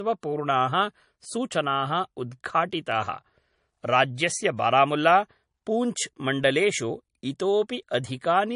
महत्त्वपूर्णाः सूचनाः उद्घाटिताः, राज्यस्य बारामुल्ला, पूञ्छ् मण्डलेषु इतोऽपि अधिकानि